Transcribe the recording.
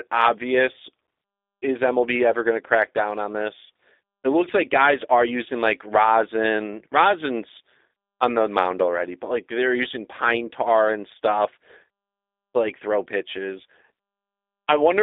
obvious is MLB ever going to crack down on this? It looks like guys are using like rosin. Rosin's on the mound already, but like they're using pine tar and stuff to, like throw pitches. I wonder